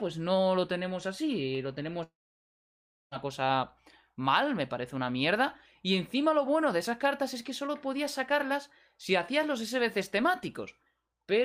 pues no lo tenemos así. Lo tenemos una cosa mal, me parece una mierda. Y encima lo bueno de esas cartas es que solo podías sacarlas si hacías los SBCs temáticos.